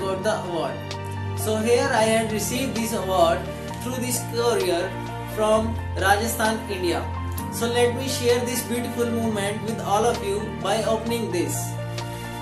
got the award. So here I had received this award through this courier from Rajasthan, India. So let me share this beautiful moment with all of you by opening this.